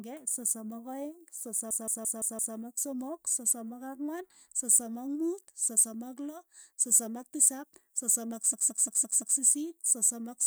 sosom ak aeng', sosom ak somok, sosom ak ang'wan, sosom ak muut, sosom ak loo, sosom ak tisap, sosom ak sisiit, sosom ak